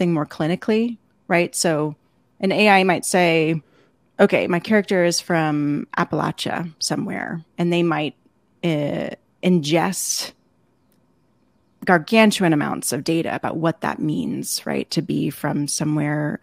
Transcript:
more clinically, right? So an AI might say, okay, my character is from Appalachia somewhere, and they might uh, ingest gargantuan amounts of data about what that means, right? To be from somewhere